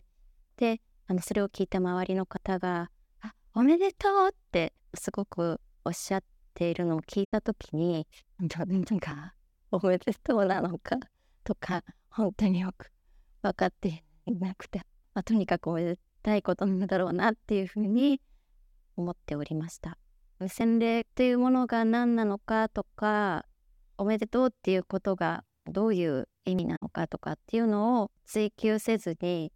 であのそれを聞いた周りの方がおめでとうってすごくおっしゃっているのを聞いた時になんかおめでとうなのかとか本当によく分かっていなくて、まあ、とにかくおめでたいことなんだろうなっていうふうに思っておりました。洗礼というものが何なのかとかおめでとうっていうことがどういう意味なのかとかっていうのを追求せずに